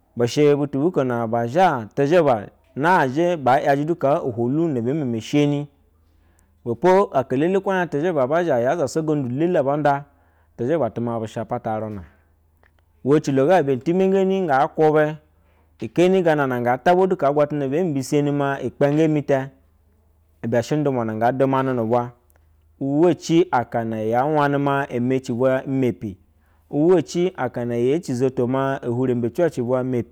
Be shɛ butu bu ko naba zha tezhɛba naazhe baa yajɛ du kaa ohwolu na bee meme sheyini. Ibe po kwo yaa shɛ tɛzhɛba aba zha yaa zasa ugondu elele aba nda, tɛzhɛba tɛ ma bu sha pata uruna. Iwɛ ecilo gaibɛ yimengeni nga kwuba keeni ganana nga tabwa du kaa agwatana bee mbiseni maa ikpenge mi tɛ, ibɛ n ndumwa na ngaa dumanɛ nu bwo. Uwa ci akana yaa wanɛ maa emeci mepi uwa ci akana yee ci zoto maa zhuvrembe ucwɛci bwa mepi